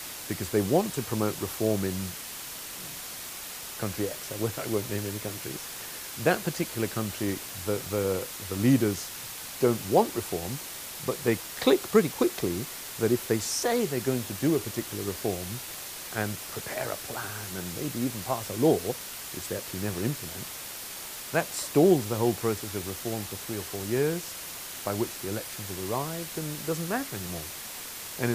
because they want to promote reform in country X. name any countries. That particular country, the, the, the leaders don't want reform, but they click pretty quickly that if they say they're going to do a particular reform and prepare a plan and maybe even pass a law, which they actually never implement, that stalls the whole process of reform for three or four years, by which the elections have arrived, and it doesn't matter anymore. And in